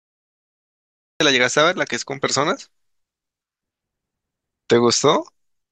la llegaste a ver, la que es con personas? ¿Te gustó?